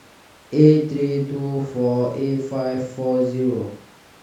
eight three two four eight five four Zero